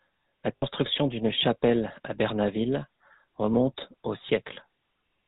La construction d'une chapelle à Bernaville remonte au siècle.